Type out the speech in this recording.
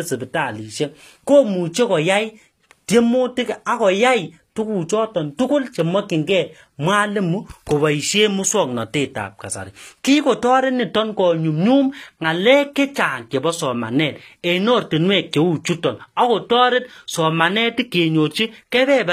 suputalisiek komuche koyai tiemutik ak koyai tuguchuton tugul chemokyinge mwalimu koboisien muswoknatetab kasari. Kikotaret niton konyumnyum ngalek che chang chebo somanet en ortinuek cheu chuton agotoret somanet kenyorchi kebeberta